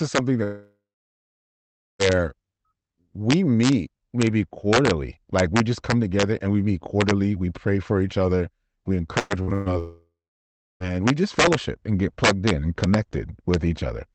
is something that where we meet maybe quarterly. Like we just come together and we meet quarterly. We pray for each other. We encourage one another, and we just fellowship and get plugged in and connected with each other.